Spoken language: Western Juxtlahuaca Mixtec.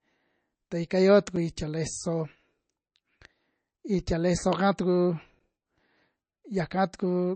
Taika yoo tuku itia lesoo, itia leso'ka tuku yaka tuku